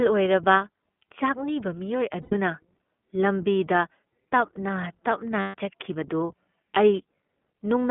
ꯑꯣꯏꯔꯕ ꯆꯥꯛꯅꯤꯕ ꯃꯤꯑꯣꯏ ꯑꯗꯨꯅ ꯂꯝꯕꯤꯗ ꯇꯞꯅ ꯇꯞꯅ ꯆꯠꯈꯤꯕꯗꯨ ꯑꯩ